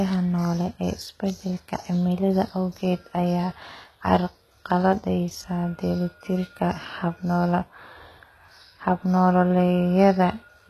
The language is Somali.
noole ee isbeddelka cimilada awgeed ayaa carqaladaysa dheelitirka hab-nololeedyada